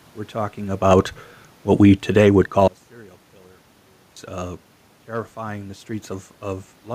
we're talking about what we today would call a serial killer who is uh, terrifying the streets of of